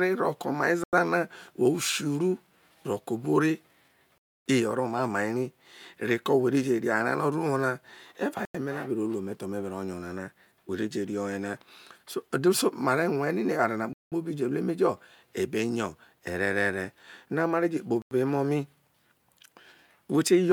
oro̱ eva o̱ ro ha ma t nya haro ore je laume jo ore nye erere now ma kpo obe emo mi we te ye̱